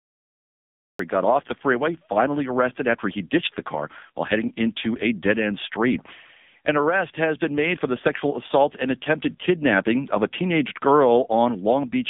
where he got off the freeway, finally arrested after he ditched the car while heading into a dead end street. An arrest has been made for the sexual assault and attempted kidnapping of a teenage girl on Long Beach